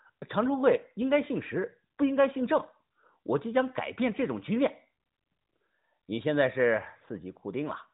：“长春会应该姓石，不应该姓郑。我即将改变这种局面。”你现在是四级库丁了。